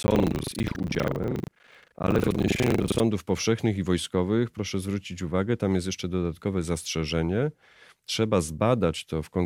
sądu z ich udziałem ale w odniesieniu do sądów powszechnych i wojskowych, proszę zwrócić uwagę, tam jest jeszcze dodatkowe zastrzeżenie. Trzeba zbadać to w